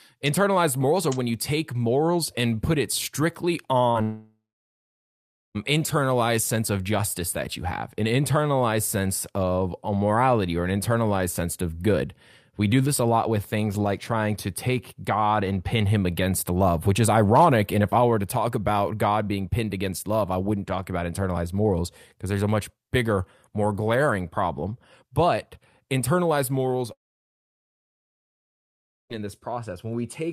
Internalized morals are when you take morals and put it strictly on internalized sense of justice that you have, an internalized sense of a morality or an internalized sense of good. We do this a lot with things like trying to take God and pin him against love, which is ironic. And if I were to talk about God being pinned against love, I wouldn't talk about internalized morals because there's a much bigger, more glaring problem. But internalized morals in this process when we take